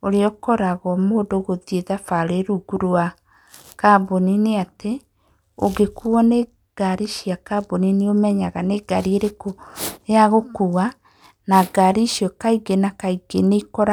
ũrĩa ũkoragwo mũndũ gũthiĩ thabarĩ rungu rwa kamboni nĩ atĩ ũngĩkuo nĩ ngari cia kamboni nĩũmenyaga atĩ nĩ ngari ĩrĩkũ ya gũkua, na ngari icio kaingĩ na kaingĩ nĩikoragwo